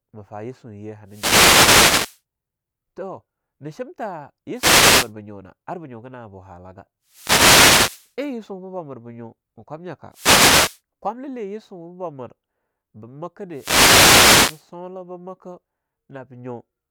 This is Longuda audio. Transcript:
ma fa yisuyi ya hana nyu na aye, toh nah shimta yisuba ba mir ba nyunah ar ba nyu gah na abu hallahgah. ein yisuba mir ba nyu ein kwamnyaka kwamla li yisuba mir ba makade nab ar be sunlah be makah nab nyo,